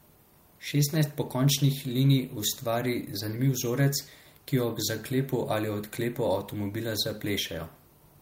Šestnajst pokončnih linij ustvari zanimiv vzorec, ki ob zaklepu ali odklepu avtomobila zaplešejo.